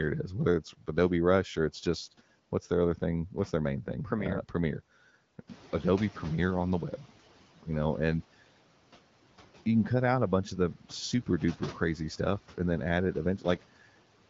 here it is. Whether it's Adobe Rush or it's just what's their other thing? What's their main thing? Premiere. Uh, Premiere. Adobe Premiere on the web, you know, and you can cut out a bunch of the super duper crazy stuff and then add it eventually. Like